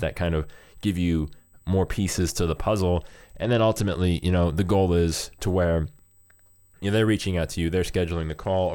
that kind of give you more pieces to the puzzle and then ultimately you know the goal is to where you know, they're reaching out to you they're scheduling the call